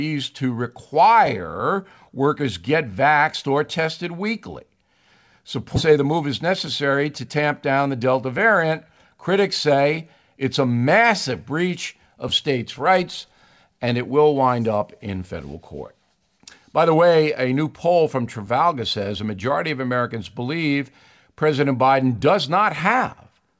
to require workers get vaxxed or tested weekly. Supporters say the move is necessary to tamp down the Delta variant. Critics say it's a massive breach of states' rights and it will wind up in federal court. By the way, a new poll from Trafalgar says a majority of Americans believe President Biden does not have